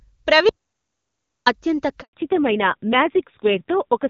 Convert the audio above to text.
ప్రవేశ అత్యంత ఖచ్చితమైన మ్యాజిక్ స్క్వేర్తో ఒక